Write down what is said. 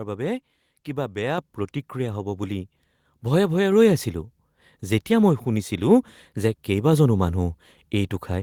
বাবে কিবা বেয়া প্ৰতিক্ৰিয়া হ’ব বুলি ভয়ে ভয়ে ৰৈ আছিলো যেতিয়া মই শুনিছিলোঁ যে কেইবাজনো মানুহ এইটো খাই